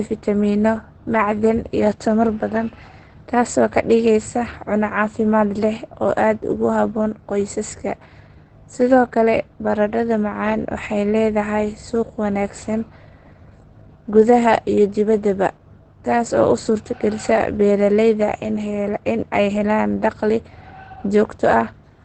fiitamiinno, macdano iyo tamar badan taasoo ka dhigaysa cunno caafimaad leh oo aad ugu habboon qoysaska. Sidoo kale baradhada macaan waxay leedahay suuq wanaagsan gudaha iyo dibaddaba, taas oo u suurtagelisa beeraleyda in ay helaan dakhli joogto ah.